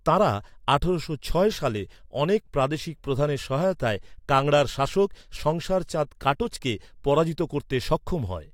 তাঁরা আঠারোশো ছয় সালে অনেক প্রাদেশিক প্রধানের সহায়তায় কাংড়ার শাসক সংসার চাঁদ কাটোচকে পরাজিত করতে সক্ষম হয়।